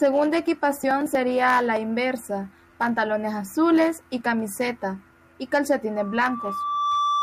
segunda equipación sería a la inversa: pantalones azules y camiseta y calcetines blancos.